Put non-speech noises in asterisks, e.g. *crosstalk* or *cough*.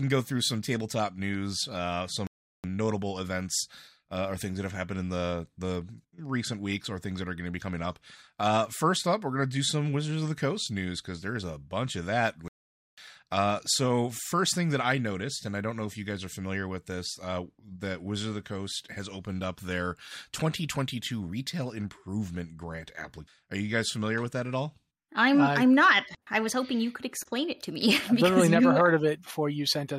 and go through some tabletop news, uh, some some notable events uh, are things that have happened in the the recent weeks or things that are going to be coming up. Uh, first up, we're going to do some Wizards of the Coast news because there's a bunch of that Uh, so first thing that I noticed, and I don't know if you guys are familiar with this, uh, that Wizards of the Coast has opened up their 2022 Retail Improvement Grant application. Are you guys familiar with that at all? I'm uh, I'm not. I was hoping you could explain it to me. *laughs* I've literally never you... heard of it before you sent